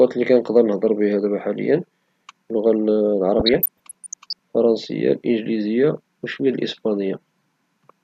اللي كنقدر نهدر بها حاليا هي اللغة العربية الفرنسية الانجليزية او شوية د الاسبانية